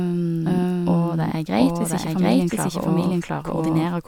Og det er greit hvis ikke familien klarer å